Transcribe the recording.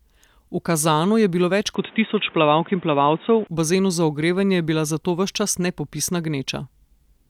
V Kazanu je bilo več kot tisoč plavalk in plavalcev, v bazenu za ogrevanje je bila zato ves čas nepopisna gneča.